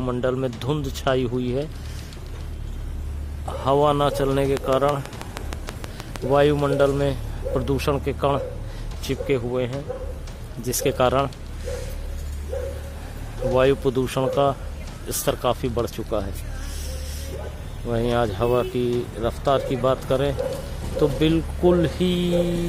वायुमंडल में धुंध छाई हुई है हवा ना चलने के कारण वायुमंडल में प्रदूषण के कण चिपके हुए हैं जिसके कारण वायु प्रदूषण का स्तर काफ़ी बढ़ चुका है वहीं आज हवा की रफ्तार की बात करें तो बिल्कुल ही